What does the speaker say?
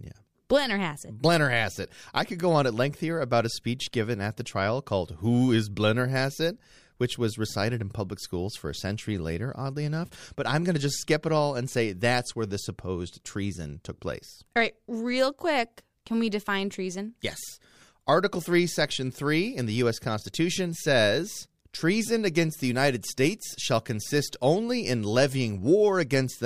Blennerhassett. Hassett. I could go on at length here about a speech given at the trial called Who is Hassett," Which was recited in public schools for a century later, oddly enough. But I'm going to just skip it all and say that's where the supposed treason took place. All right, real quick, can we define treason? Yes. Article 3, Section 3 in the U.S. Constitution says treason against the United States shall consist only in levying war against